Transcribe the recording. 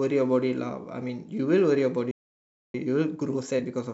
worry about it lah I mean you will worry about it you will grow sad because of